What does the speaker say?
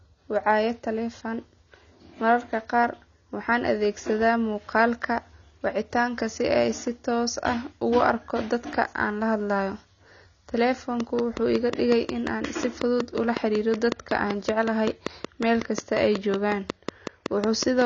wacaya taleefan, mararka qaarna waxaan adeegsadaa muuqaalka wicitaanka si aan si toos ah ugu arko dadka aan la hadlayo. Taleefanku wuxuu iga dhigay in aan si fudud ula xiriiro dadka aan jecelahay meel kasta oo ay joogaan. Wuxuu sidoo